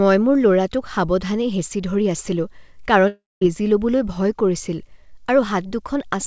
মই মোৰ ল'ৰাটোক সাৱধানে হেঁচি ধৰি আছিলোঁ কাৰণ বেজী ল'বলৈ ভয় কৰিছিল আৰু হাত দুখন